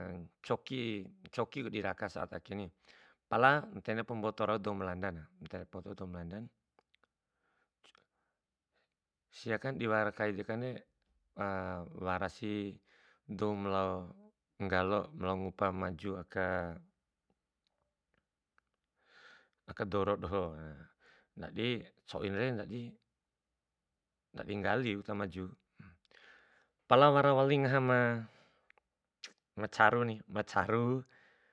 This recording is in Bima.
ncoki, ncoki ku dirasa saat akeni, pala ntene pa mboto rau dou ma landan, ntene pa mbotona dou malandan. Siakan diwara kai dekanre warasi dou ma lao nggalo ma lao ngupa maju aka aka doro doho ndadi ncoire, ndadi, ndadi nggali uta maju. Pala wara wali ngaha ma ma caru ni, ba caru,